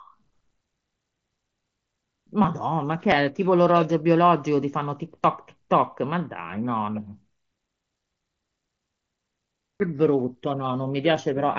Madonna, ma che è? Tipo l'orologio biologico, ti fanno TikTok, TikTok, ma dai, no, no. Che brutto, no, non mi piace però,